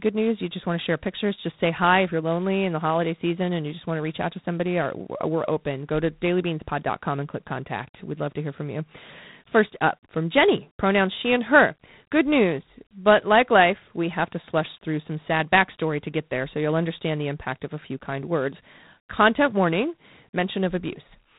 good news, you just want to share pictures, just say hi if you're lonely in the holiday season and you just want to reach out to somebody, or we're open. Go to dailybeanspod.com and click contact. We'd love to hear from you. First up from Jenny, pronouns she and her. Good news, but like life, we have to slush through some sad backstory to get there, so you'll understand the impact of a few kind words. Content warning, mention of abuse.